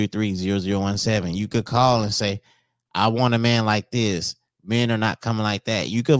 409-233-0017. You could call and say, I want a man like this. Men are not coming like that. You could